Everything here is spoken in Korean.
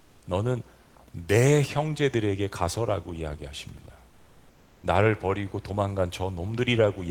너는 내 형제들에게 가서라고 이야기하십니다. 나를 버리고 도망간 저 놈들이라고